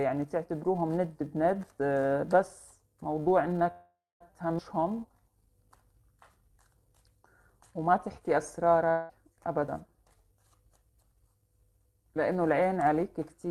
يعني تعتبروهم ند بند آه، بس موضوع انك تهمشهم وما تحكي اسرارك ابدا لانه العين عليك كتير